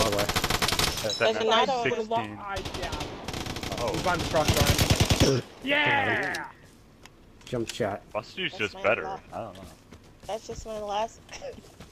the way. There's another one. yeah. Oh. He's behind the cross, Ryan. yeah! Jump shot. Buster's just better. I don't know. That's just my last.